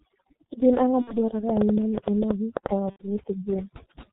Gin ang'o madwarore ahinya ni inon e od nyithi gwen?